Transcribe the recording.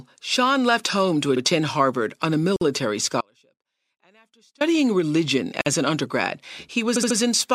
Shawn left home to attend Harvard on a military scholarship, studying religion as an undergrad, he was inspired